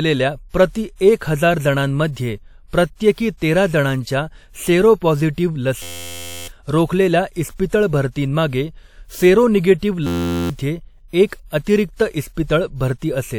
घेतलेल्या प्रति एक हजार जणांमध्ये, प्रत्येकी तेरा जणांच्या सेरोपॉझिटिव्ह लसींमुळे रोखलेल्या इस्पितळ भरतींमागे, सेरोनेगेटिव्ह लसींमध्ये एक अतिरिक्त इस्पितळ भरती